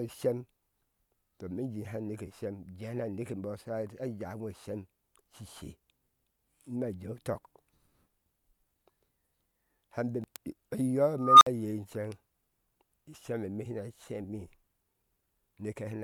iŋo shem tɔ me jehe aneke shem jee na neke bɔɔ sha jau iŋo shem shishe nima jea utɔk hanbɛ iyɔ yeh cheŋ ishemme shina shemi neke hana